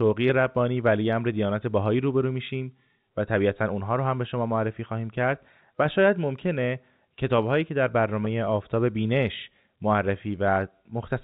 شوقی ربانی ولی امر دیانت بهایی روبرو میشیم و طبیعتا اونها رو هم به شما معرفی خواهیم کرد و شاید ممکنه کتابهایی که در برنامه آفتاب بینش معرفی و